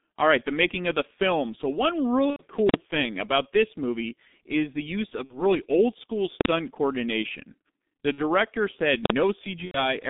All right, the making of the film. So, one really cool thing about this movie is the use of really old school stunt coordination. The director said no CGI,